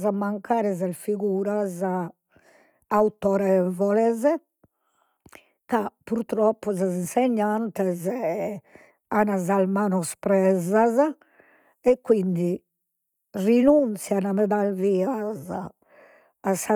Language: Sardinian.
a mancare sas figuras autorevoles, ca purtroppo sas insignantes an sas manos presas, e quindi renunzian medas bias a